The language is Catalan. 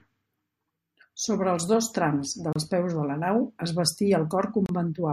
Sobre els dos trams dels peus de la nau es bastí el cor conventual.